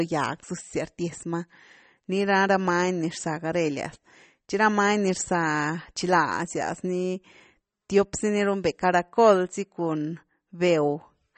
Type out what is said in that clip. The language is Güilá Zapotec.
gyag, zezyas rtyez ma, nii na ra many ni rza gareldyas tchi ra many ni rza chilazyas ni tiop zy ni runbe caracol zy, cun bew